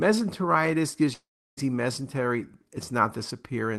Mesenteritis gives hazy mesentery. It's not this appearance.